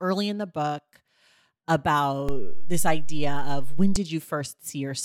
early in the book about this idea of when did you first see